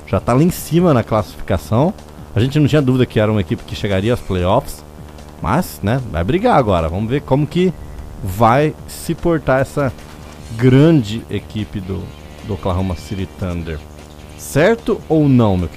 Já está lá em cima na classificação. A gente não tinha dúvida que era uma equipe que chegaria aos playoffs. Mas, né, vai brigar agora. Vamos ver como que vai se portar essa grande equipe do, do Oklahoma City Thunder. Certo ou não, meu